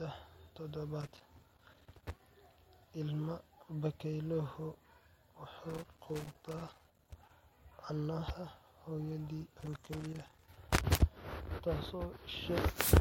toddobaad, ilma-bakayluhu wuxuu quuddaa caanaha hooyadii oo keliya, taasoo ah isha